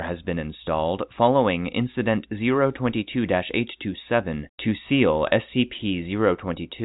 has been installed following Incident 022 827 to seal SCP 022.